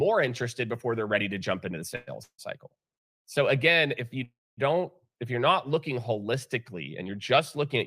more interested before they're ready to jump into the sales cycle. So again, if you don't if you're not looking holistically and you're just looking at